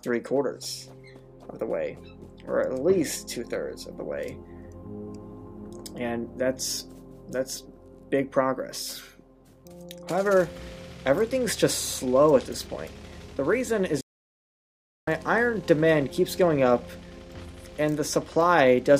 three quarters of the way, or at least two thirds of the way. And that's that's big progress. However, everything's just slow at this point. The reason is My iron demand keeps going up, and the supply doesn't